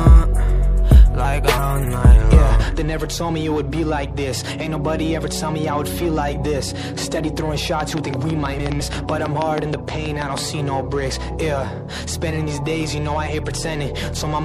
Never told me it would be like this. Ain't nobody ever tell me I would feel like this. Steady throwing shots who think we might miss. But I'm hard in the pain, I don't see no bricks. Yeah, spending these days, you know, I hate pretending. So my